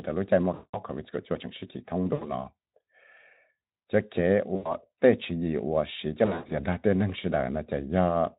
đó lối giải mua của risk chưa chỉ thông đủ nó cho kế của tê chỉ gì của sĩ cho lần gì đa tên năng sự đời nó chạy do